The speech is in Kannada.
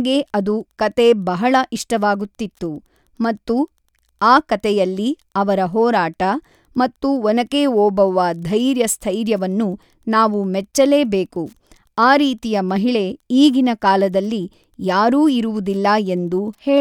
ಅದು ಕತೆ ಬಹಳ ಇಷ್ಟವಾಗುತ್ತಿತ್ತು ಮತ್ತು ಆ ಕತೆಯಲ್ಲಿ ಅವರ ಹೋರಾಟ ಮತ್ತು ಒನಕೆ ಓಬವ್ವ ಧೈರ್ಯ ಸ್ಥೈರ್ಯವನ್ನು ನಾವು ಮೆಚ್ಚಲೇಬೇಕು ಆ ರೀತಿಯ ಮಹಿಳೆ ಈಗಿನ ಕಾಲದಲ್ಲಿ ಯಾರೂ ಇರುವುದಿಲ್ಲ ಎಂದು